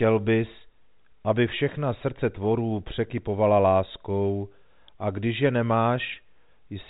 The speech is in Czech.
chtěl bys, aby všechna srdce tvorů překypovala láskou a když je nemáš, jsi